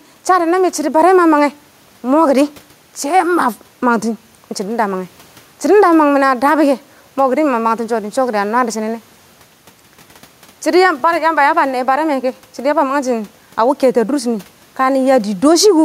shadɛ mɪ shɪdɔ barɛ mɛ a mangɛ ɪng mɔ kɪdɪ shɛ ma mangtɪm shɪdɔn da a mangɛ, shɪdɔn da a mangmɪn a dabɔ kɛ ɪng mɔ kɪdɪ mɪ ma mangtɪm shɔ, dɪ ɪng shɔ kɪdɪ a nwa dɪ shɪnɪ nɛ. shɪdɔ yamba ya ba nɛ barɛ mɛ kɛ ɪng shɪdɔ yaba mangshɪm a wɪ kɛtɔ a dʊrshɪn nɪ, kanɪ ya dɪ dɔ shɪ